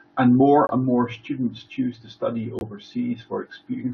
And more and more students choose to study overseas for experiencing